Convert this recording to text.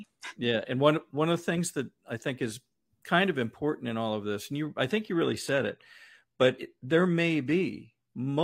Yeah, and one one of the things that I think is kind of important in all of this, and you, I think you really said it, but it, there may be